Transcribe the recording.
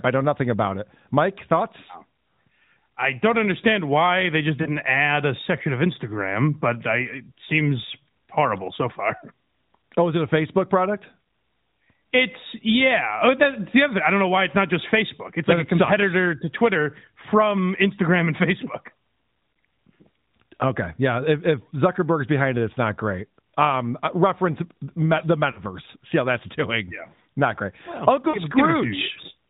I know nothing about it. Mike, thoughts? I don't understand why they just didn't add a section of Instagram, but I, it seems horrible so far. Oh, is it a Facebook product? It's yeah. Oh, that's the other. I don't know why it's not just Facebook. It's like a competitor to Twitter from Instagram and Facebook. Okay, yeah. If, if Zuckerberg's behind it, it's not great. Um, uh, reference the metaverse. See how that's doing. Yeah, not great. Well, Uncle give, Scrooge. Give